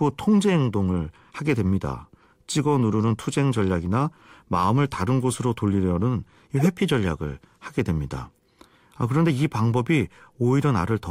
통제 행동을 하게 됩니다. 찍어 누르는 투쟁 전략이나 마음을 다른 곳으로 돌리려는 회피 전략을 하게 됩니다. 아, 그런데 이 방법이 오히려 나를 더